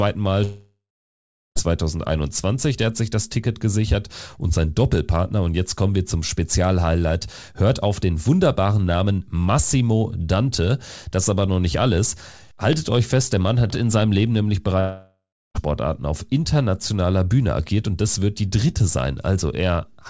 zweiten Mal 2021. Der hat sich das Ticket gesichert und sein Doppelpartner. Und jetzt kommen wir zum Spezialhighlight. Hört auf den wunderbaren Namen Massimo Dante. Das ist aber noch nicht alles. Haltet euch fest, der Mann hat in seinem Leben nämlich bereits Sportarten auf internationaler Bühne agiert und das wird die dritte sein. Also er